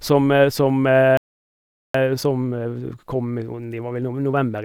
som som som kom i sånn det var vel nove november